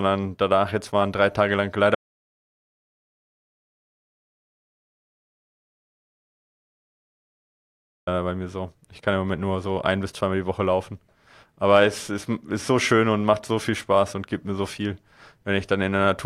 sondern danach jetzt waren drei Tage lang leider leider bei mir so. Ich kann im Moment nur so ein bis zweimal die Woche laufen. Aber es ist, ist so schön und macht so viel Spaß und gibt mir so viel wenn ich dann in der Natur